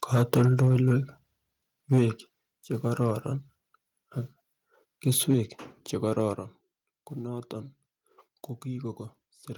kotoldoloiwek chekororon ak keswek chekororon ko noton koi Koko